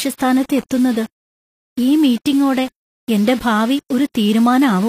ലക്ഷ്യസ്ഥാനത്ത് എത്തുന്നത്? ഈ മീറ്റിങ്ങോടെ എന്‍റെ ഭാവി ഒരു തീരുമാനാവും.